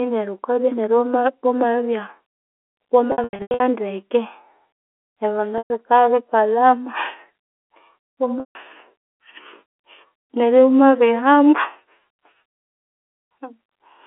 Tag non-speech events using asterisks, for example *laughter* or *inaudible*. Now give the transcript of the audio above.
neryu wukabya *hesitation* iwamabibya iwamabirigha ndeke. Ebironda ebyu bikabika lhama *laughs* wama neryu iwamabihamba.